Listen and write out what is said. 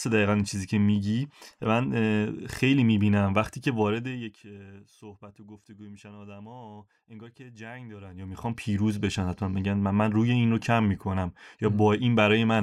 دقیقا این چیزی که میگی من خیلی میبینم وقتی که وارد یک صحبت و گفتگوی میشن آدما انگار که جنگ دارن یا میخوام پیروز بشن حتما میگن من, من روی این رو کم میکنم یا با این برای منه